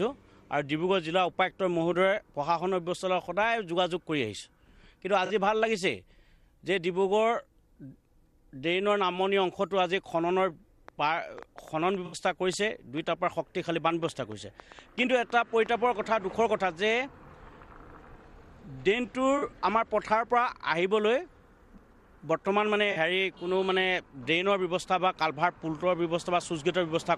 আৰু ডিব্ৰুগড় জিলা উপায়ুক্ত মহোদয়ে প্ৰশাসনৰ ব্যৱস্থাৰ সদায় যোগাযোগ কৰি আহিছোঁ কিন্তু আজি ভাল লাগিছে যে ডিব্ৰুগড় ড্ৰেইনৰ নামনি অংশটো আজি খননৰ পাৰ খনন ব্যৱস্থা কৰিছে দুইটা পাৰ শক্তিশালী বান ব্যৱস্থা কৰিছে কিন্তু এটা পৰিতাপৰ কথা দুখৰ কথা যে ড্ৰেইনটোৰ আমাৰ পথাৰৰ পৰা আহিবলৈ বৰ্তমান মানে হেৰি কোনো মানে ড্ৰেইনৰ ব্যৱস্থা বা কালভাৰ পুলটোৰ ব্যৱস্থা বা চুইচ গেটৰ ব্যৱস্থা